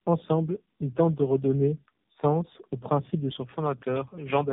Ensemble, ils tentent de redonner sens aux principes de son fondateur Jean